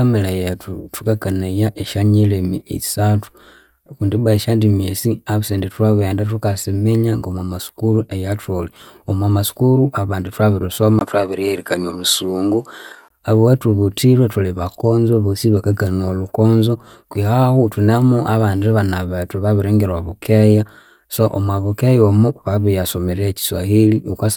family yethu thukakanaya esyanyilimi isathu. Kundi ibwa esyandimi esi esindi thwabighend thukasiminya ngomwamasukuru eyathuli. Omwamasukuru abandi thwabirisoma thwabirigha erikania olhusungu. Abathubuthirwe thuli bakonzo bosi bakakanaya olhukonzo kwihahu thunemu abandi banabethu babiringira obukeya so omwabukeya omu babiyasomerayu ekiswahili